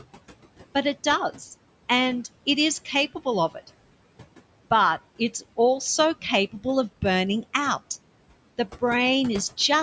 But it does, and it is capable of it but it's also capable of burning out. The brain is just